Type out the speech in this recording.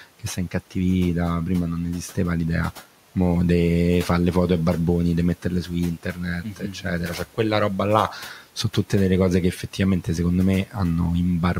che si è incattivita prima non esisteva l'idea Mo de fare le foto ai barboni, di metterle su internet, mm-hmm. eccetera. Cioè, quella roba là sono tutte delle cose che effettivamente, secondo me, hanno imbarbarito